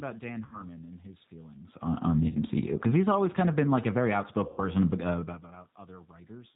about Dan Harmon and his feelings on, on the MCU because he's always kind of been like a very outspoken person uh, about, about other writers,